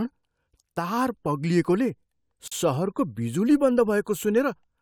तार पग्लिएकोले सहरको बिजुली बन्द भएको सुनेर